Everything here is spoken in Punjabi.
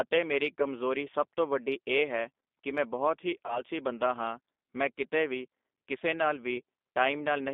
ਅਤੇ ਮੇਰੀ ਕਮਜ਼ੋਰੀ ਸਭ ਤੋਂ ਵੱਡੀ ਇਹ ਹੈ ਕਿ ਮੈਂ ਬਹੁਤ ਹੀ ਆਲ਼ਸੀ ਬੰਦਾ ਹਾਂ ਮੈਂ ਕਿਤੇ ਵੀ ਕਿਸੇ ਨਾਲ ਵੀ ਟਾਇਮ ਨਾਲ ਨਹੀਂ